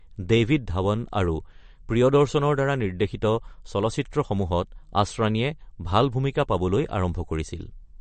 David Dhawan আৰু প্ৰিয়দৰ্শণৰ দ্বাৰা নিৰ্দ্দেশিত চলচ্চিত্ৰসমূহত আসৰানীয়ে ভাল ভূমিকা পাবলৈ আৰম্ভ কৰিছিল।